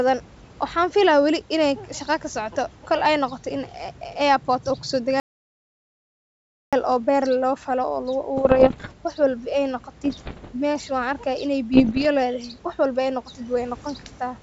badhan waxaan fila weli in ey shaqo kasocoto kol ey noqoto in airport ey kusodagaaneyse meel oo beer loofala oo laguabuurayo wax walba ey noqoto mesh waan arkaya in ey biyo biyo leedhahy, wax walba eey noqotid wey noqon kartaa.